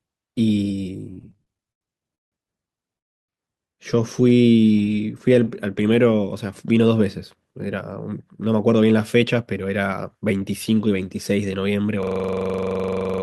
y yo fui, fui al, al primero, o sea, vino dos veces. Era un- no me acuerdo bien las fechas, pero era 25 y 26 de noviembre o